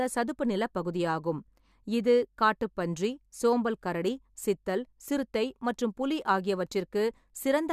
சதுப்பு நிலப் பகுதியாகும், இது காட்டுப்பன்றி, சோம்பல் கரடி, சித்தல், சிறுத்தை மற்றும் புலி ஆகியவற்றிற்கு சிறந்த